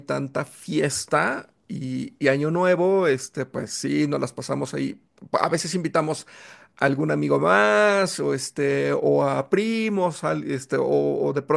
tanta fiesta y, y Año Nuevo, este, pues sí, nos las pasamos ahí. A veces invitamos a algún amigo más o, este, o a primos, al- este, o, o de